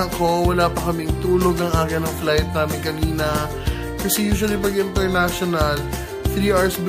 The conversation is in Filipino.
ako. Wala pa kaming tulog ang aga ng flight namin kanina. Kasi usually pag international, 3 hours